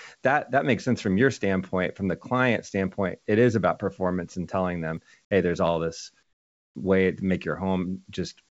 that that makes sense from your standpoint, from the client standpoint. It is about performance and telling them, hey, there's all this way to make your home just